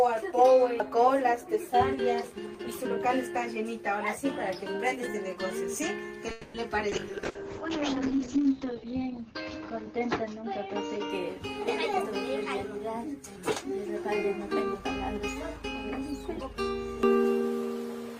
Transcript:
Power, colas, tesarias Y su local está llenita ahora sí para que emprendes este negocio, ¿sí? ¿Qué le parece, hija? Bueno, me siento bien, contenta, nunca pensé que esto realidad. Ya no tengo palabras.